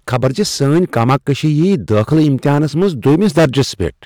خبر زِ سٲنۍ کاماکشی یی دٲخلہٕ امتحانس منٛز دٚویمس درجس پیٹھ ؟